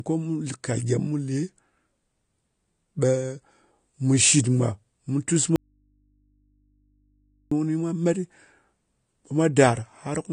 ko mu ka gyem mu lè ɓe mu shit mwa. Mu tus mwa kɨni mwa met ɗɨ, ɓe mwa dàr, har ko